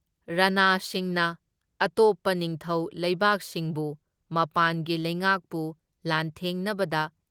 ꯔꯅꯥꯁꯤꯡꯅ ꯑꯇꯣꯞꯄ ꯅꯤꯡꯊꯧ ꯂꯩꯕꯥꯛꯁꯤꯡꯕꯨ ꯃꯄꯥꯟꯒꯤ ꯂꯩꯉꯥꯛꯄꯨ ꯂꯥꯟꯊꯦꯡꯅꯕꯗ